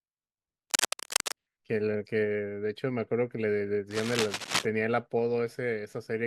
que, le- que de hecho me acuerdo que le, de- decían el, tenía el apodo ese, esa serie